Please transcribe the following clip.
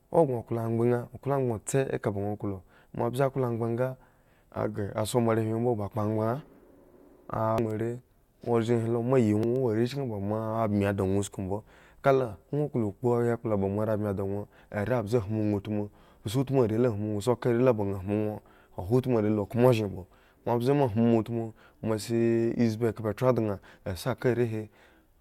ŋwo gŋoklo angban klo tse eka bonklo moa mbze klo angbaŋ nga agre tso moare hwin mbo a kpo angban a ozhen he lo moa yi ŋwo ŋwo wo rechki ba moa bmi di duro usku mbo kala ŋwo klo kpo a akpla ba moare bmi di ŋwo are mbze hmu ŋwo utmu si utmu are le hmun utmu ka are le hmu ŋwo ahan utmu are lo kma ozhen mbo ombze moa hmu utmu moa si ezbie khpoetra dansika are hi